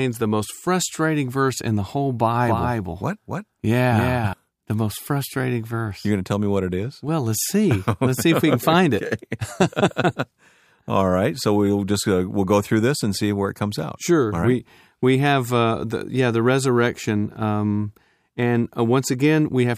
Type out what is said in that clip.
the most frustrating verse in the whole Bible. What? Yeah. The most frustrating verse. You're going to tell me what it is? Well, let's see. Let's see if we can find it. All right. So we'll just uh, we'll go through this and see where it comes out. Sure. We we have uh, the yeah, the resurrection um, and uh, once again, we have